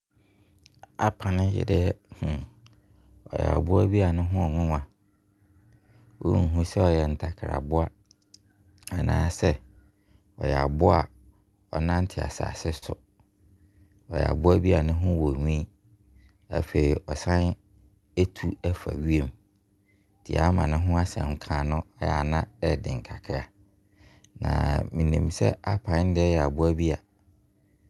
Apan deɛ ɔyɛ boa bi a ne ho ɔwanwan. Wonhunu sɛ ɔyɛ ntakraboa o, anaa sɛ ɔyɛ aboa ɔnante asaase so o. Ɛyɔ aboa bi a ne ho wo nwii. Afei ɔsan ɛtu fa wiem. Nti ama ne ho asem ka no ɛyɛ a na ɛden kakra. menim sɛ Apan yɛ aboa bi a,